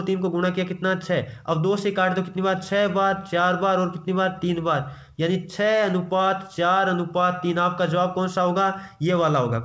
तीन को गुणा किया कितना छः अब दो से काट दो कितनी बार छः बार चार बार और कितनी बार तीन बार यानी छः अनुपात चार अनुपात तीन आपका जवाब कौन सा होगा ये वाला होगा